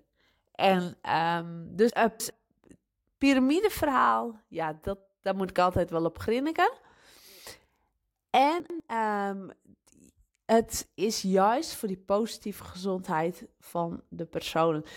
En ehm, dus uh, piramideverhaal, ja, dat, daar moet ik altijd wel op grinniken. En ehm, het is juist voor die positieve gezondheid van de personen.